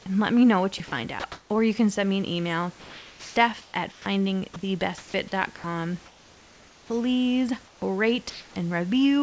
and let me know what you find out or you can send me an email, steph at findingthebestfit.com. Please rate and review